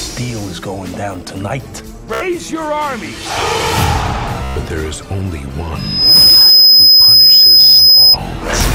This deal is going down tonight. Raise your armies! But there is only one who punishes them all.